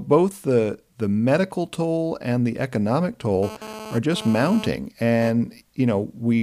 both the, the medical toll and the economic toll are just mounting. And, you know, we,